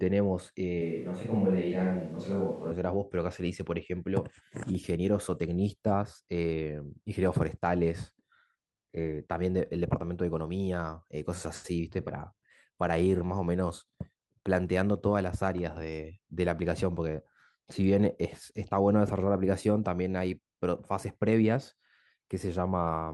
tenemos, eh, no sé cómo le dirán, no sé cómo conocerás vos, pero acá se le dice, por ejemplo, ingenieros o tecnistas, eh, ingenieros forestales, eh, también de- el departamento de economía, eh, cosas así, ¿viste? Para, para ir más o menos planteando todas las áreas de, de la aplicación, porque si bien es, está bueno desarrollar la aplicación, también hay pro- fases previas que se llama